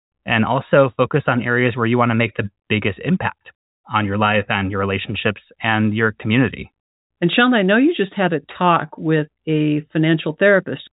And also focus on areas where you want to make the biggest impact on your life and your relationships and your community. And Sean, I know you just had a talk with a financial therapist